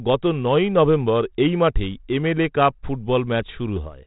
গত ঌই নভেম্বর এই মাঠেই M, L, A cup football match শুরু হয়